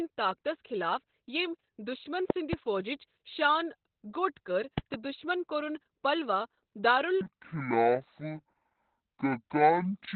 طاقتس خٕلاف، ییٚمۍ دشمن سٕنٛد فوجِچ شان گوٚٹ کٔر تہٕ دُشمن کورُن پلوا دارُل خلافہٕ ککانچی